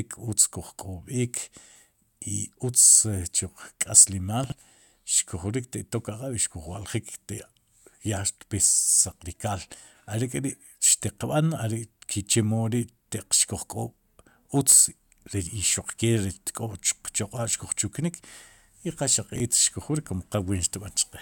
utz kuj k'ob'iik i utz chu qk'aslimaal xkuj wrik ataq xtok aq'ab' i xkuj wa'ljik te'ya xtpe saqrikaal, are' are'k'ri'xtiq b'aan are' kichemo ri' teq xkuj k'oob' utz, i xuq kee', tk'oob'qchoq'aab' xkuj chuknik i qa xaq eet xkuj wrik, kum qa ween xtb'an chqe.